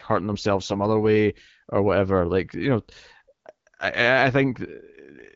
hurting themselves some other way or whatever. Like you know, I, I think